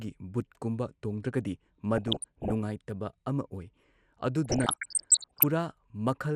ꯕꯨꯠꯀꯨꯝꯕ ꯇꯣꯡꯗ꯭ꯔꯒꯗꯤ ꯃꯗꯨ ꯅꯨꯡꯉꯥꯏꯇꯕ ꯑꯃ ꯑꯣꯏ ꯑꯗꯨꯗꯨꯅ ꯄꯨꯔꯥ ꯃꯈꯜ